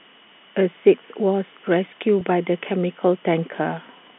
A sixth was rescued by the chemical tanker